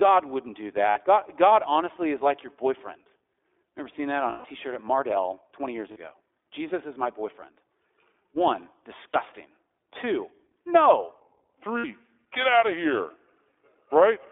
God wouldn't do that. God, God honestly is like your boyfriend. Remember seeing that on t shirt at Mardel 20 years ago? Jesus is my boyfriend. One, disgusting. Two, no. Three, Get out of here, right?